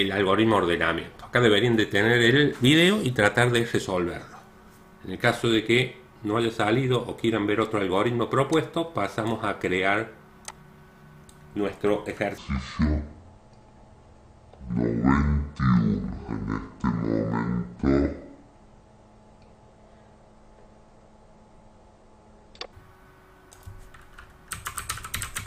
el algoritmo ordenamiento. Acá deberían de tener el video y tratar de resolverlo. En el caso de que no haya salido o quieran ver otro algoritmo propuesto, pasamos a crear nuestro ejercicio 91. En este momento